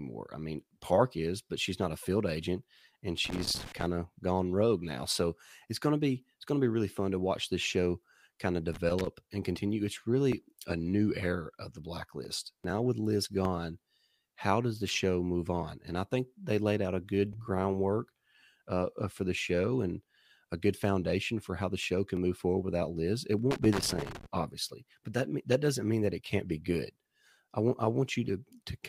anymore. I mean, Park is, but she's not a field agent and she's kind of gone rogue now. So it's going to be, it's going to be really fun to watch this show kind of develop and continue. It's really a new era of the blacklist. Now with Liz gone, how does the show move on? And I think they laid out a good groundwork uh, uh, for the show and a good foundation for how the show can move forward without Liz. It won't be the same, obviously, but that that doesn't mean that it can't be good. I want I want you to to